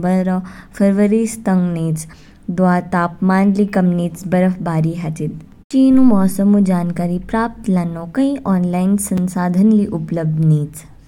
दिसंबर फरवरी स तंग निच, दवा तापमान कम निच बर्फबारी ली हाचिद। चीन ऊ मौसम ऊ जानकारी प्राप्त लानमो कई ऑनलाइन संसाधन ली उपलब्ध निच।